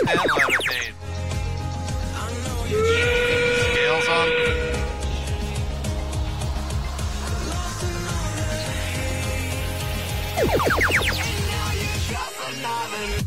and levitate. Scales on.